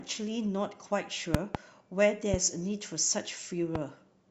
actually not quite sure why there's a need for such furor